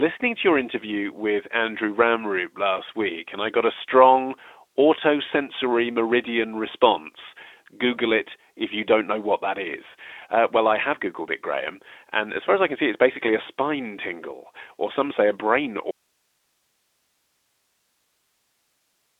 listening to your interview with Andrew Ramroop last week and I got a strong autonomous sensory meridian response. Google it if you don't know what that is. Uh, well, I have Googled it, Graham, and as far as I can see, it's basically a spine tingle, or some say a brain